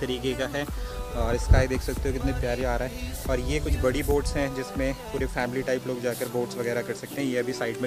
तरीके का है और स्काई देख सकते हो कितने प्यारे आ रहा है और ये कुछ बड़ी बोट्स हैं जिसमें पूरे फैमिली टाइप लोग जाकर बोट्स वगैरह कर सकते हैं ये अभी साइड